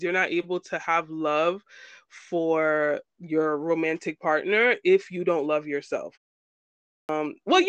you're not able to have love for your romantic partner if you don't love yourself um well